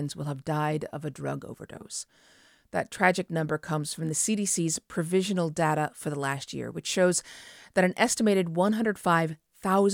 will have died of a drug overdose. That tragic number comes from the CDC's provisional data for the last year, which shows that an estimated 105,000